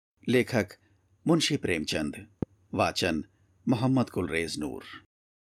लेखक मुंशी प्रेमचंद वाचन मोहम्मद कुलरेज नूर